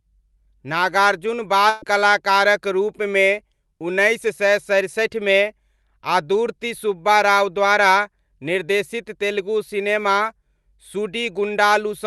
नागार्जुन बाल कलाकारक रूपमे उन्नैस सय सरसठिमे आदुर्ति सुब्बा राव द्वारा निर्देशित तेलुगु सिनेमा सुडीगुण्डालुसँ